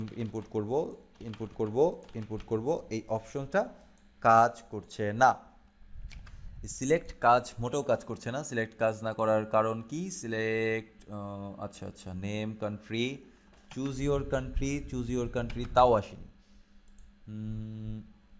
input করব input করব input করব এই অপশনটা কাজ করছে না সিলেক্ট কাজ মোটেও কাজ করছে না সিলেক্ট কাজ না করার কারণ কি সিলেক্ট আচ্ছা আচ্ছা name country choose your country choose your country তাও আসেনি